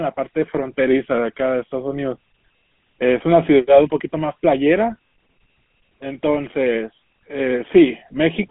la parte fronteriza de acá de Estados Unidos. Es una ciudad un poquito más playera, entonces, eh, sí, México